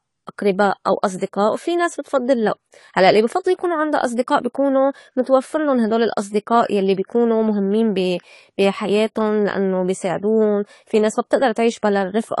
أقرباء أو أصدقاء وفي ناس بتفضّل لأ هلّأ الّي بي فضّل يكونو عندا أصدقاء بكونو متوفّرلُن هيدول الأصدقاء يلّي بي كونو مُهميّن بي- بحياتُن لأنّو بي ساعدون، في ناس ما بتئدر تعيش بلا الرّفئة